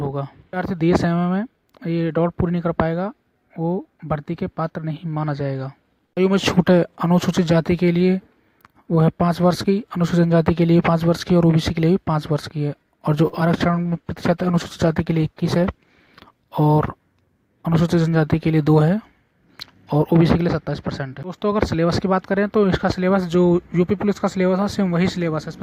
होगा अभ्यर्थी दिए समय में ये दौड़ पूरी नहीं कर पाएगा वो भर्ती के पात्र नहीं माना जाएगा आयु में छूट है अनुसूचित जाति के लिए वो है पाँच वर्ष की अनुसूचित जनजाति के लिए पाँच वर्ष की और ओबीसी के लिए भी पाँच वर्ष की है और जो आरक्षण में प्रतिशत है अनुसूचित जाति के लिए इक्कीस है और अनुसूचित जनजाति के लिए दो है और ओबीसी के लिए सत्ताईस परसेंट है दोस्तों अगर सिलेबस की बात करें तो इसका सिलेबस जो यूपी पुलिस का सिलेबस है सेम वही सिलेबस है इसमें